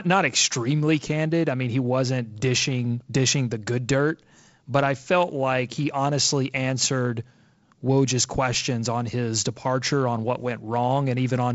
not extremely candid. I mean, he wasn't dishing dishing the good dirt, but I felt like he honestly answered – Woj's questions on his departure, on what went wrong, and even on